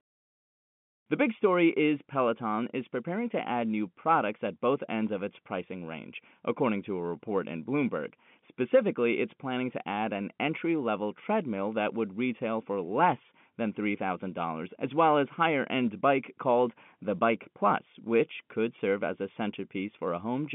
The big story is Peloton is preparing to add new products at both ends of its pricing range, according to a report in Bloomberg. Specifically, it's planning to add an entry level treadmill that would retail for less than $3,000, as well as higher end bike called the Bike Plus, which could serve as a centerpiece for a home